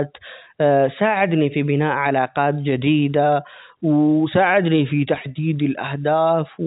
،ساعدني في بناء علاقات جديدة ،-و- وساعدني في تحديد الأهداف